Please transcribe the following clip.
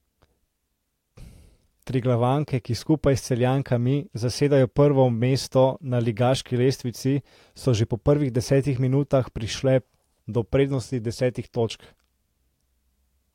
Triglavanke, ki skupaj s Celjankami zasedajo prvo mesto na ligaški lestvici, so že po prvih desetih minutah prišle do prednosti desetih točk.